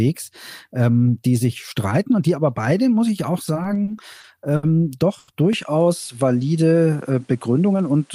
ähm, die sich streiten und die aber beide, muss ich auch sagen, ähm, doch durchaus valide äh, Begründungen und ähm,